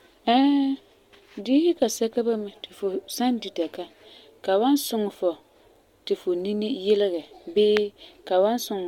Ɛɛ, diisi kasɛka boi mɛ ti fu san dita ka ka wan suŋɛ fu ti fu nini yilegɛ bii ka wan suŋɛ